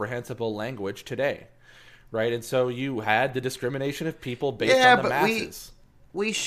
reprehensible language today, right? And so you had the discrimination of people based yeah, on the masses. We, we shit